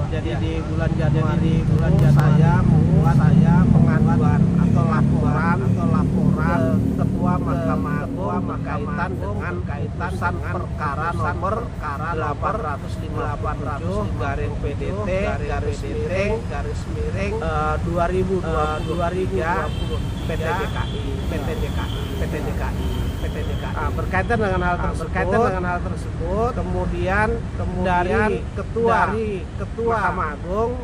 Pak. Iya. Jadi di bulan Januari itu saya membuat pengaduan atau laporan ke Ketua Mahkamah Agung berkaitan dengan putusan perkara nomor 857 garing PDT garis miring eh, 2023 PT DKI ya. PT DKI nah, berkaitan dengan hal tersebut kemudian dari ketua Mahkamah Agung